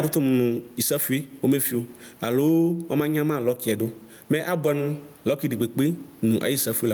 yakʋ mʋ nʋ isafui ɔmefio alo ɔmanyama lɔviɛ dʋ mɛ abʋɛ nʋ lɔkidi kpekpe nʋ ayisafui